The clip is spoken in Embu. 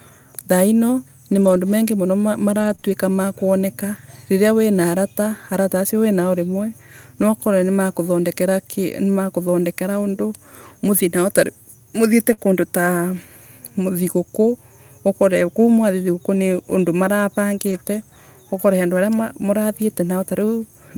Thaino ni maundu mengi muno maratuika ma kwoneka, riria wina arata, arata acio wina o rimwe nookorwe. Nimakuthondekera undu. Muthieta kunduta thiguku, ukore kuu mwathie thiguku kwi na andu maravangite ukare andu aria murathiete nao, tariu